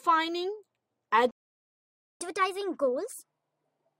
defining advertising goals